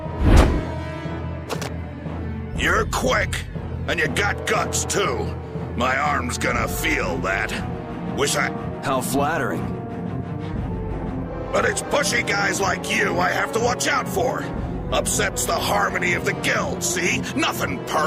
am. You're quick, and you got guts too. My arm's gonna feel that. Wish I... How flattering. But it's pushy guys like you I have to watch out for. Upsets the harmony of the guild, see? Nothing